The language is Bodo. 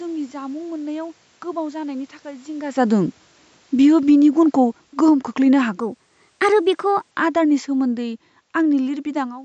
जोंनि जामुं मोननायाव गोबाव जानायनि थाखाय जिंगा जादों। बेयो बिनि गुनखौ गोहोम खोख्लैनो हागौ आरो बेखौ आदारनि सोमोन्दै आंनि लिरबिदांआव